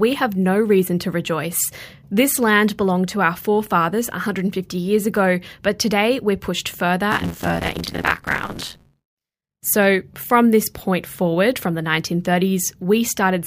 we have no reason to rejoice. This land belonged to our forefathers 150 years ago, but today we're pushed further and further into the background. So, from this point forward, from the 1930s, we started